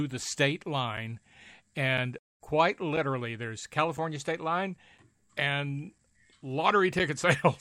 the state line. And quite literally, there's California state line and lottery ticket sales